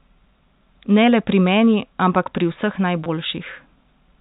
Ne le pri meni, ampak pri vseh najboljših.